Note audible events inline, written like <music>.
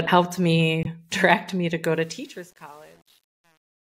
helped me <laughs> direct me to go to teachers college, um, where I did